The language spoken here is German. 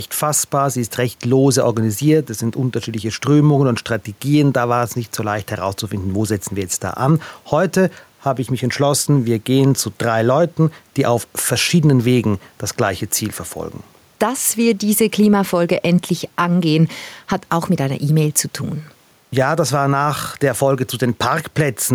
fassbar, sie ist recht lose organisiert, es sind unterschiedliche Strömungen und Strategien, da war es nicht so leicht herauszufinden, wo setzen wir jetzt da an. Heute habe ich mich entschlossen, wir gehen zu drei Leuten, die auf verschiedenen Wegen das gleiche Ziel verfolgen dass wir diese Klimafolge endlich angehen, hat auch mit einer E-Mail zu tun. Ja, das war nach der Folge zu den Parkplätzen.